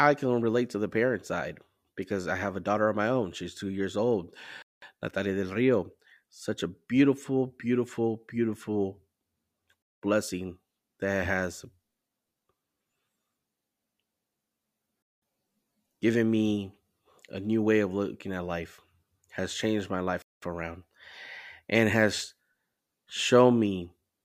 I can relate to the parent side because I have a daughter of my own. She's two years old, Natalia del Rio. Such a beautiful, beautiful, beautiful blessing that has given me a new way of looking at life, has changed my life around and has shown me